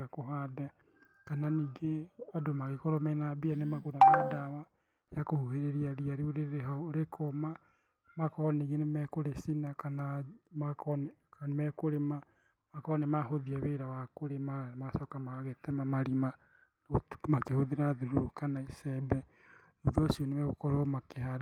kũhanda, kana ningĩ andũ magĩkorwo mena mbia nĩmagũraga ndawa ya kũgirĩrĩria ria rĩu rĩrĩ haũ rĩkoma. Magakorwo ningĩ nĩ mekũrĩcina kana nĩ mekũrĩma, magakorwo nĩ mahũthia wĩra wa kũrĩma. Magacoka magagĩtema marima makĩhũthĩra thururu kana icembe, thutha ũcio nĩ megũgĩkorwo makĩhanda